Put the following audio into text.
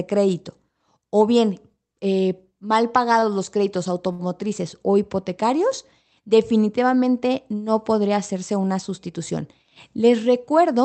crédito, o bien eh, mal pagados los créditos automotrices o hipotecarios, definitivamente no podría hacerse una sustitución. Les recuerdo